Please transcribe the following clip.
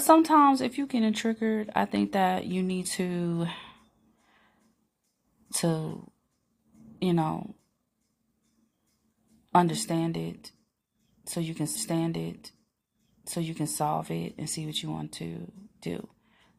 sometimes if you getting triggered i think that you need to to you know understand it so you can solve it and see what you want to do